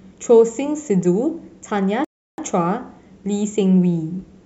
Choor Singh Sidhu Tanya Chua Lee Seng Wee